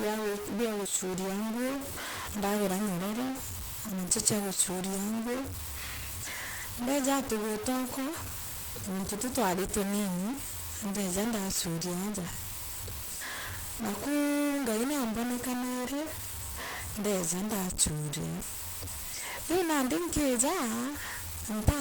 biaguchuria nguu ndegura nyororo oonachio chia guchuria nguu, ndejaatuguu twakwa, nontutu twati turini ndeeja ndaacuriaja. Naakuu Ngai naambonekanire. ndeeja ndaachuria, riu nandi inkejaa